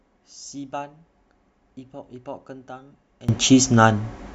Bi Ban Epok Epok Kentang and Cheese Naan